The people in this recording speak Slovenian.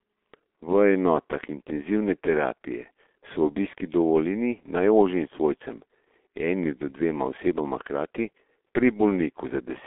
V enotah intenzivne terapije so obiski dovoljeni najožjim svojcem, eni do dvema osebama hkrati pri bolniku za deset